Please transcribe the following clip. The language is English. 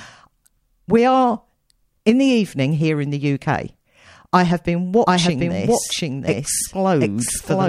We are in the evening here in the UK. I have been watching this explode for the